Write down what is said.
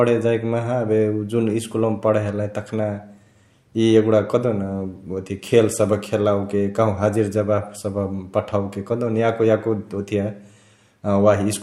पढे जैक माहा एबे उ जुन स्कुलवा पढै हलही तखना इ यगुडा कहदेउन ओथिया खेल सभ खेलाओके, कहवा हजिरजबफसभमा पठाओके कहदेउन याको याको ओथिया वाही